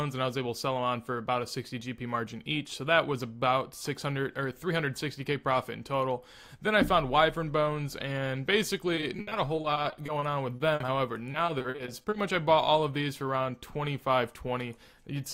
and I was able to sell them on for about a 60 GP margin each. So that was about 600 or 360k profit in total. Then I found Wyvern bones, and basically not a whole lot going on with them. However, now there is. Pretty much, I bought all of these for around 25, 20 you'd